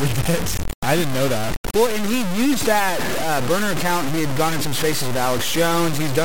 believe it. I didn't know that. Well, and he used that uh, burner account. He had gone in some spaces with Alex Jones. He's done